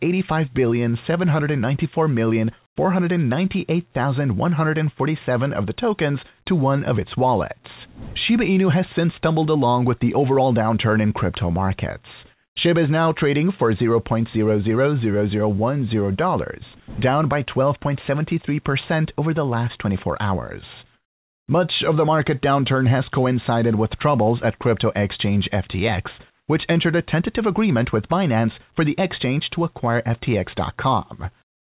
485,794,498,147 of the tokens to one of its wallets. Shiba Inu has since stumbled along with the overall downturn in crypto markets. SHIB is now trading for 0 dollars 000010 down by 12.73% over the last 24 hours. Much of the market downturn has coincided with troubles at crypto exchange FTX, which entered a tentative agreement with Binance for the exchange to acquire FTX.com.